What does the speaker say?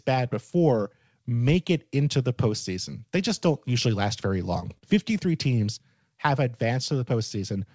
bad before make it into the postseason. They just don't usually last very long. 53 teams have advanced to the postseason